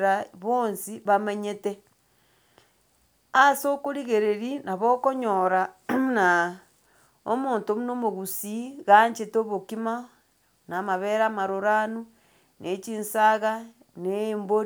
bonsi bamenyete, ase okorigereria nabo okonyora muna, omonto buna omogusii gaanchete obokima na amabere amaruranu na echinsaga, na embori.